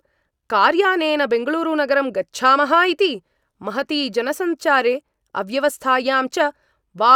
कार्यानेन बेङ्गळूरुनगरं गच्छामः इति, महति जनसञ्चारे, अव्यवस्थायां च